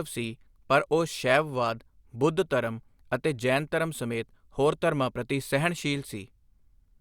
ਸੀ, ਪਰ ਉਹ ਸ਼ੈਵਵਾਦ, ਬੁੱਧ ਧਰਮ ਅਤੇ ਜੈਨ ਧਰਮ ਸਮੇਤ ਹੋਰ ਧਰਮਾਂ ਪ੍ਰਤੀ ਸਹਿਣਸ਼ੀਲ ਸੀ।